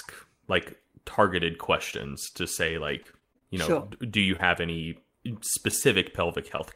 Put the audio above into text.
like targeted questions to say like, you know, sure. do you have any specific pelvic health